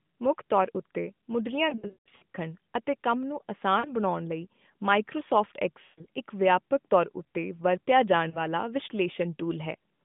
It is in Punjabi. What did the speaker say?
ਮੁੱਖ ਤੌਰ ਉੱਤੇ ਮੁੱਢਲੀਆਂ ਗੱਲਾਂ ਸਿੱਖਣ ਅਤੇ ਕੰਮ ਨੂੰ ਅਸਾਨ ਬਣਾਉਣ ਲਈ, ਮਾਈਕ੍ਰੋਸਾੱਫਟ ਐਕਸਲ ਇੱਕ ਵਿਆਪਕ ਤੌਰ ਉੱਤੇ ਵਰਤਿਆ ਜਾਣ ਵਾਲਾ ਵਿਸ਼ਲੇਸ਼ਣ ਟੂਲ ਹੈ।